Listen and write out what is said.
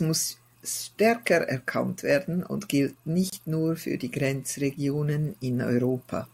muss stärker erkannt werden und gilt nicht nur für die Grenzregionen in Europa.